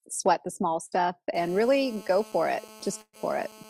sweat the small stuff and really go for it. Just go for it.